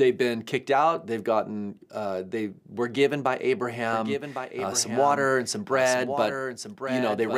been kicked out. They've gotten uh, they were given by Abraham uh, some water and some bread, but you know they